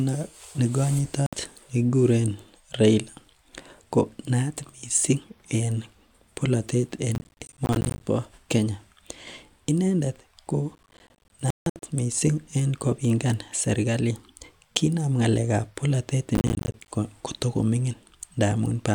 Nekonyitot nekikuren Raila ko naat missing en bolotet en emonibo Kenya, inendet ko naat kot missing en kopingan serkalit. Kinam inendet ng'alek ab bolotet inendet kotokoming'in ndamun